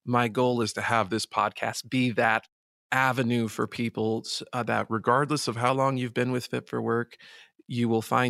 my goal is to have this podcast be that avenue for people uh, that regardless of how long you've been with fit for work you will find